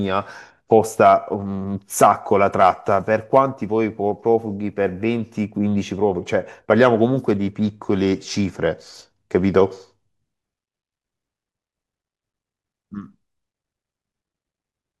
costa un sacco la tratta. Per quanti poi po- profughi? Per 20-15 profughi, cioè parliamo comunque di piccole cifre, capito? Mm.